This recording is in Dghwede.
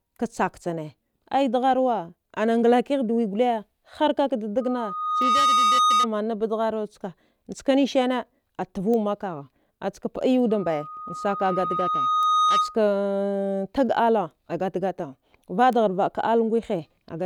ke chaka chne, ai dagharwa ahna ngla kigh da we gule har kaka de degna cha yigaki dwagh k'da man na ba degharwa ska chikene shene atvaw maka alique aska paɗau yeɗa mbe mska a gattagatta a ska tege alle a gatta gatta va daghar va ka va de gher all ngvha a